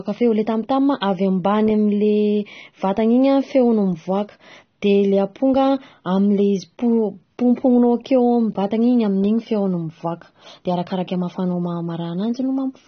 feo le tamtam a avy ambany amle vatany iny feony no mivoaka de le aponga amle izy po pomponao akeo amin'ny vatany iny amin'ny feony mivoaka, de arakaraka hamafianao maraha ananjy no mampivoaka